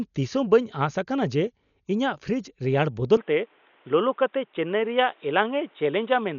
ᱛᱤᱥᱦᱚᱸ ᱵᱟᱹᱧ ᱟᱸᱥ ᱟᱠᱟᱱᱟ ᱡᱮ ᱤᱧᱟᱹᱜ ᱯᱷᱨᱤᱡᱽ ᱨᱮᱭᱟᱲ ᱵᱚᱫᱚᱞᱛᱮ ᱞᱚᱞᱚ ᱠᱟᱛᱮ ᱪᱮᱱᱱᱟᱭ ᱨᱮᱭᱟᱜ ᱮᱞᱟᱝ ᱮ ᱪᱮᱹᱞᱮᱧᱡᱽᱼᱟ